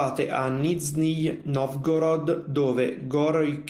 a Nižnij Novgorod, dove